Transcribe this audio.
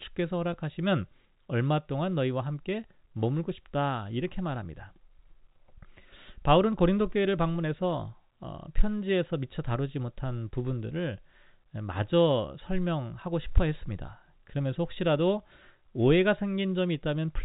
주께서 허락하시면 얼마 동안 너희와 함께 머물고 싶다. 이렇게 말합니다. 바울은 고린도 교회를 방문해서 어, 편지에서 미처 다루지 못한 부분들을 마저 설명하고 싶어 했습니다. 그러면서 혹시라도 오해가 생긴 점이 있다면